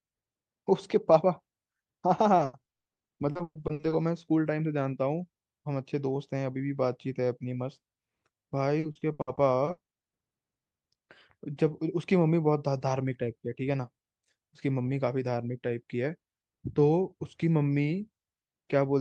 उसके पापा हाँ हाँ मतलब वो बंदे को मैं स्कूल टाइम से जानता हूँ हम अच्छे दोस्त हैं अभी भी बातचीत है अपनी मस्त भाई उसके पापा जब उसकी मम्मी बहुत धा- धार्मिक टाइप की है ठीक है ना उसकी मम्मी काफी धार्मिक टाइप की है तो उसकी मम्मी क्या